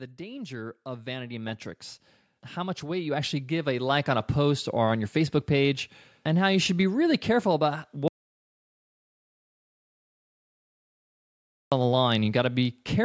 the danger of vanity metrics, how much weight you actually give a like on a post or on your Facebook page, and how you should be really careful about what on the line. You got to be careful